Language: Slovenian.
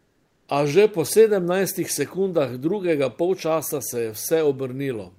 A že po sedemnajstih sekundah drugega polčasa se je vse obrnilo.